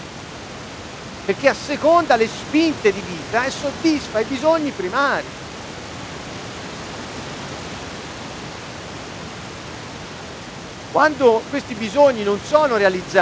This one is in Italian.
perché asseconda le spinte di vita e soddisfa i bisogni primari. Quando questi bisogni non sono realizzati,